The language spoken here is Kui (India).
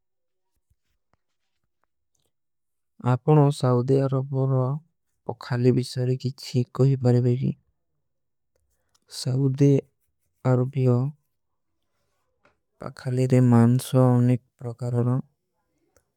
ଆପନୋ ସାଊଧେ ଅରଭୋର ପଖାଲେ ବିଶାରେ କୀ ଚୀଖ କୋଈ ବାରେ ବେଡୀ। ସାଊଧେ ଅରଭିଯୋ ପଖାଲେ ରେ ମାନ ସୋ ଅନିକ। ପ୍ରକାର ରୋ